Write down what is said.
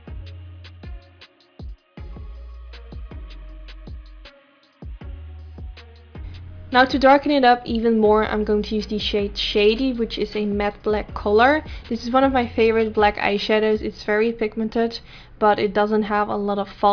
Now to darken it up even more, I'm going to use the shade Shady, which is a matte black color. This is one of my favorite black eyeshadows. It's very pigmented, but it doesn't have a lot of